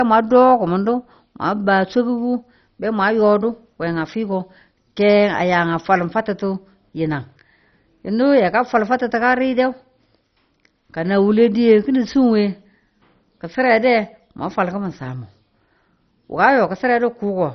mwa do kumun do mwa ba sugugu be ma yudu we a fiko ke a ya fal fatutu yinang. yinu yo ka fal fatutu ka ride, kanan wule diye kinin sin ne ki chirede mwa fal kimin chambu. wuka yo ki chire du kinin kuko